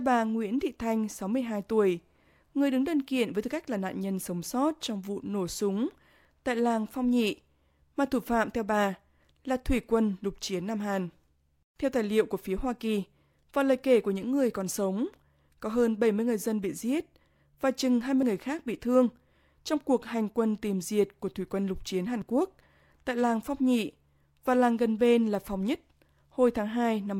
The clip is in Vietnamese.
bà Nguyễn Thị Thanh, 62 tuổi, người đứng đơn kiện với tư cách là nạn nhân sống sót trong vụ nổ súng tại làng Phong Nhị, mà thủ phạm theo bà là thủy quân lục chiến Nam Hàn. Theo tài liệu của phía Hoa Kỳ và lời kể của những người còn sống, có hơn 70 người dân bị giết và chừng 20 người khác bị thương – trong cuộc hành quân tìm diệt của thủy quân lục chiến Hàn Quốc tại làng Phong Nhị và làng gần bên là Phong Nhất hồi tháng 2 năm